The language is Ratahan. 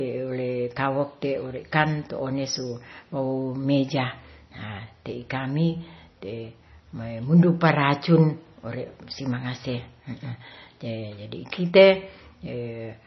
te ole kawok te ore' tu onesu wawo meja teikami munduparacun ore' si mangase te jadi kite